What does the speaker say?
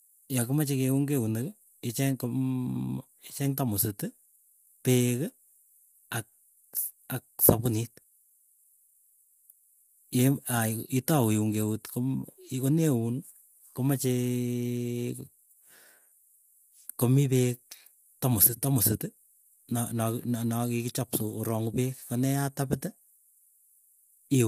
Yakimache keun keuneki, icheng kommm icheng tamusiti, peek, ak sapunit. Yen ai itou iun keut koneun komachee komii peek tamusit tamusiti naki, nakikichop sikorang'u peek. Koneyat tapiti